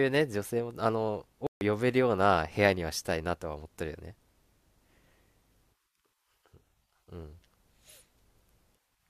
いうね、女性も、あの、を呼べるような部屋にはしたいなとは思ってるよね。うん。